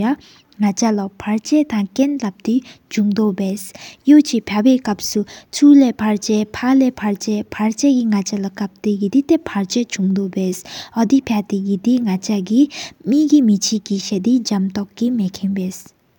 པར་ཆ་ཐང་བཀྲེན་བལྟ་དེ་ཟུང་དོའོ་བུ། ཡུག་ཕྱིགས་བའི་ཀབ་སུ་ཆུ་ལེ་བར་ཆ། ཕུ་ལེ་བར་ཆ་བར་ཆ་གི་སྔགས་ཆ་ལོ་ཀབ་ཏེ་གི། ཏྲ་སྔགས་ཆ་བར་ཆ་གཅིང་བདའོ་བུས། ཨ་དེ་ཕུ་ཏེ་གི་སྔགས་ཆ་གི་དེ། མེ་གི་མེཆི་སྐར་དེ་ཁམས་ཅོག་གི་སྨེ་མེ་འབེ།